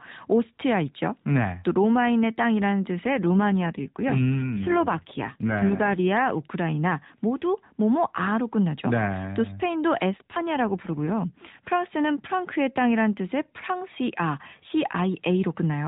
오스트리아 있죠. 네. 또 로마인의 땅이라는 뜻의 루마니아도 있고요. 음. 슬로바키아, 네. 불가리아, 우크라이나 모두 모모 아로 끝나죠. 네. 또 스페인도 에스파냐라고 부르고요. 프랑스는 프랑크의 땅이라는 뜻의 프랑시아, CIA로 끝나요.